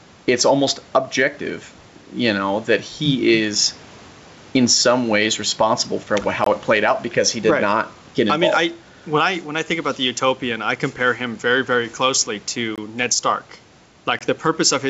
it's almost objective, you know, that he is in some ways responsible for how it played out because he did right. not get involved. I mean, I when I when I think about the utopian, I compare him very very closely to Ned Stark. Like the purpose of his